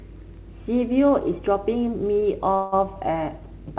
Silvio is dropping me off at Bakau